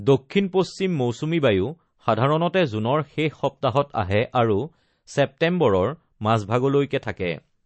দক্ষিণ-পশ্চিম মৌচুমী বায়ু সাধাৰণতে জুনৰ শেষ সপ্তাহত আহে আৰু ছেপ্টেম্বৰৰ মাজভাগলৈকে থাকে।